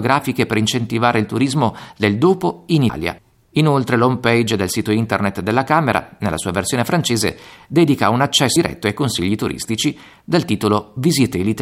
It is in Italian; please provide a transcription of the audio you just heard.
fotografiche per incentivare il turismo del dopo in Italia. Inoltre l'homepage del sito internet della Camera, nella sua versione francese, dedica un accesso diretto ai consigli turistici dal titolo Visite